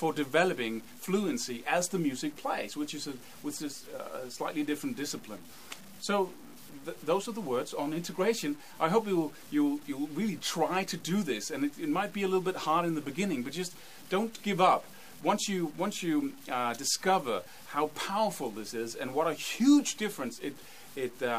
for developing fluency as the music plays, which is a, which is uh, a slightly different discipline. So th those are the words on integration. I hope you'll, you'll, you'll really try to do this, and it, it might be a little bit hard in the beginning, but just don't give up once you once you uh, discover how powerful this is and what a huge difference it it uh,